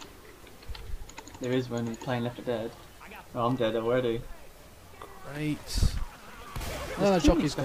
There is when playing Left 4 Dead. Oh, I'm dead already. Great. Oh, Jockey's got